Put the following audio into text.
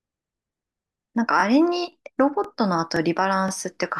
なんかあれに、ロボットの後リバランスっていうか